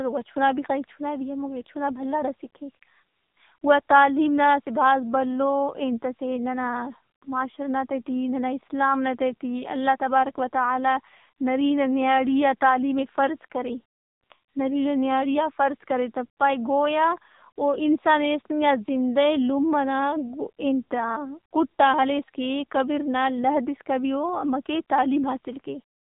گڑا چنا بھی خنک، چنا بھی ہمون کیک۔ چُنا بھلاڑآن سِکھک۔ گڑُا تعلیم نا اسہ بھاز بھلو ئے انتس اے ننا معاشرہ نا تہٹی، ننا اسلام نا تہٹی۔ اللہ تبارک و تعالیٰ نرینہ نیاڑی آ تعلیم ئے فرض کرے۔ نرینہ نیاڑی آ فرض کرے تہ۔ پائہہ گویا او انسان ایست اسکا زندہ اے لمہ نا ئے انت آ کُٹ آ ہلیس کہ قبر نا لحد اسکا بھی او امر کے تعلیم حاصل کے۔